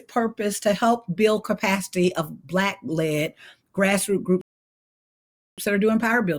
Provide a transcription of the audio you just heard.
purpose to help build capacity of Black led grassroots groups that are doing power building